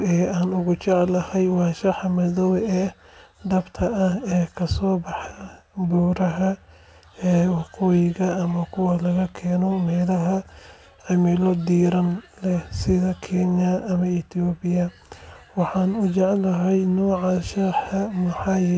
ee aan ugu jecelahay waa shaaha madow ee dhabta ah ee kasoo baxa buuraha waqooyi ama kuwa laga keeno meelaha cimilo diiran leh sida Kenya ama Itoobiya. Waxaan u jecelahay noocaan shaaha maxaa